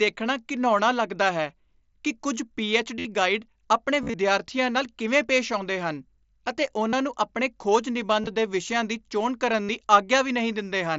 ਦੇਖਣਾ ਘਿਣਾਉਣਾ ਲੱਗਦਾ ਹੈ ਕਿ ਕੁੱਝ ਪੀ.ਐੱਚ.ਡੀ. ਗਾਈਡ ਆਪਣੇ ਵਿਦਿਆਰਥੀਆਂ ਨਾਲ ਕਿਵੇਂ ਪੇਸ਼ ਆਉਂਦੇ ਹਨ ਅਤੇ ਉਨ੍ਹਾਂ ਨੂੰ ਆਪਣੇ ਖੋਜ ਨਿਬੰਧ ਦੇ ਵਿਸ਼ਿਆਂ ਦੀ ਚੋਣ ਕਰਨ ਦੀ ਆਗਿਆ ਵੀ ਨਹੀਂ ਦਿੰਦੇ ਹਨ।